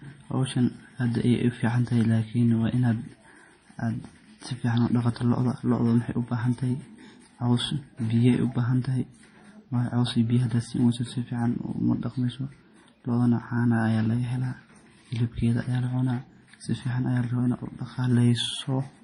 Howshan aad ay ufican tahay lakin wainad safican udaqatit loda',loda' waxay ubahantahay caws, biyo ubahantahay mar caws iyo biyo hadas sini weysid safican umadaqmeyso lod'ana cana laga hela helab kedha a lacuna safican aya laraba inad udaqaleyso.